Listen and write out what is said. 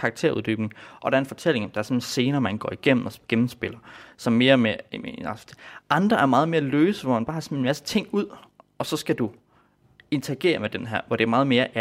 karakteruddybning, og der er en fortælling, der er sådan scener, man går igennem og gennemspiller, som mere med, andre er meget mere løse, hvor man bare har sådan en masse ting ud, og så skal du interagere med den her, hvor det er meget mere